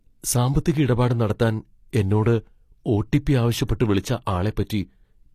സാമ്പത്തിക ഇടപാട് നടത്താൻ എന്നോട് ഒ.ടി.പി. ആവശ്യപ്പെട്ട് വിളിച്ച ആളെപ്പറ്റി